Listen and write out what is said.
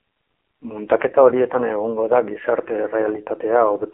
Muntaketa horietan egongo da gizarte errealitatea hobeto